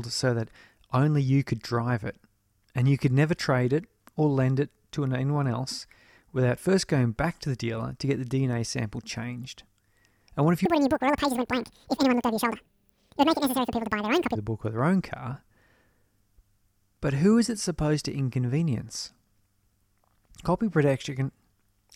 so that only you could drive it, and you could never trade it or lend it to anyone else without first going back to the dealer to get the DNA sample changed? And what if you bought a new book where all the pages went blank if anyone looked over your shoulder. It would make it necessary for people to buy their own copy of the book or their own car. But who is it supposed to inconvenience? Copy protection